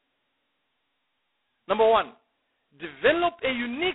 Number one, develop a unique